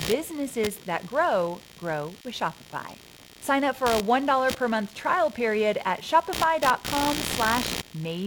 businesses that grow, grow with Shopify. Sign up for a $1 per month trial period at shopify.com slash made